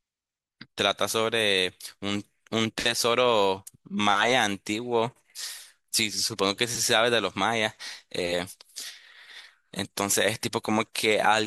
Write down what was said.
trata sobre un, un tesoro maya antiguo. Sí, supongo que sí sabes de los mayas. eh, Entonces es tipo como que alguien